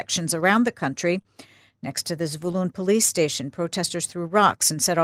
around the country. Next to the Zvulun police station, protesters threw rocks and set off